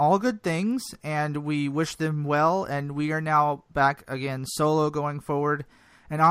all good things, and we wish them well. And we are now back again solo going forward. And